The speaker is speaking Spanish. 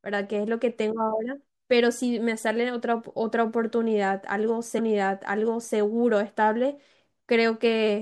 ¿verdad? Que es lo que tengo ahora. Pero si me sale otra, op- otra oportunidad, algo seguro, estable, creo que,